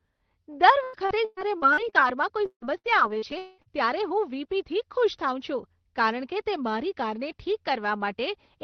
દર વખતે જ્યારે મારી કારમાં કોઈ સમસ્યા આવે છે, ત્યારે હું વી.પી.થી ખુશ થાઉં છું, કારણ કે તે મારી કારને ઠીક કરવા માટે